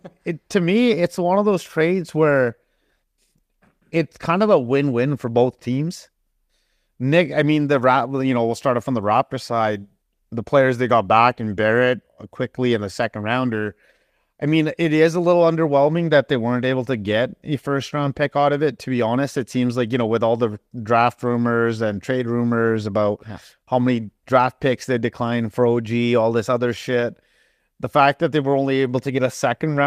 it, to me, it's one of those trades where it's kind of a win-win for both teams. Nick, I mean the rap. You know, we'll start off on the Raptor side. The players they got back and Barrett Quickley in the second rounder. I mean, it is a little underwhelming that they weren't able to get a first round pick out of it. To be honest, it seems like, you know, with all the draft rumors and trade rumors about how many draft picks they declined for OG, all this other shit, the fact that they were only able to get a second